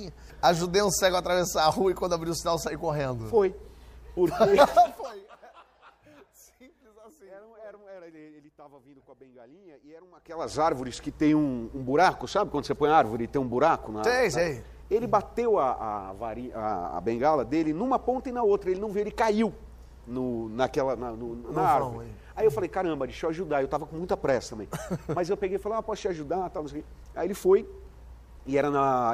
Ajudei um cego a atravessar a rua e quando abriu o sinal saí correndo. Foi. Foi. Simples assim. Era, era, era, ele, ele tava vindo com a bengalinha e eram aquelas árvores que tem um, um buraco, sabe? Quando você põe a árvore e tem um buraco na. Sei, na... Ele bateu a, a, a, a, bengala dele numa ponta e na outra. Ele não viu, ele caiu no, naquela. Na, no, na não árvore. Vão, é. Aí eu falei, caramba, deixa eu ajudar. Eu tava com muita pressa também. Mas eu peguei e falei, ah, posso te ajudar? Tal, Aí ele foi, e era na,